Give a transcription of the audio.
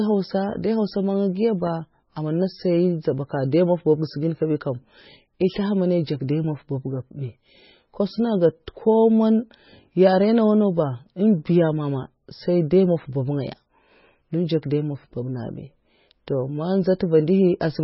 dai hausa ma nga giya ba sai èhn dzabaka ah dèi mafa babag ngsa èh slaha mana èn ɗzak dai maf babga ka suna gèd koman yarèn nawa naw ba man din man ka mfiya mam ma ngaya ndo njèk dai babg nènga azbay to mam nza ntuva ndohi sa' azun